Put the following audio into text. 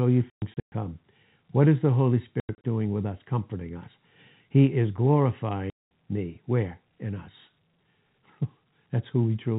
you things to come. What is the Holy Spirit doing with us, comforting us? He is glorifying me. Where? In us. That's who we truly